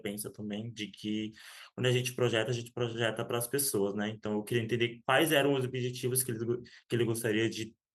pensa também de que quando a gente projeta, a gente projeta para as pessoas, né? Então eu queria entender quais eram os objetivos que ele, go- que ele gostaria de